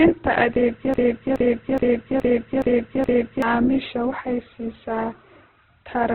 Bixinta adeegyada macaamiisha waxay siisaa